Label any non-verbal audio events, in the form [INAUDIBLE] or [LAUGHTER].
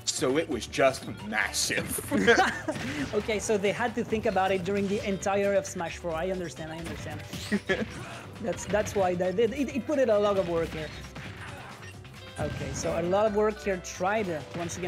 So it was just massive. [LAUGHS] [LAUGHS] okay, so they had to think about it during the entire of Smash 4. I understand, I understand. [LAUGHS] that's that's why they, it, it put in a lot of work here. Okay, so a lot of work here tried uh, once again